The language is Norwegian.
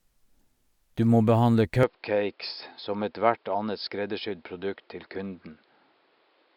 Du må behandle cupcakes som ethvert annet skreddersydd produkt til kunden.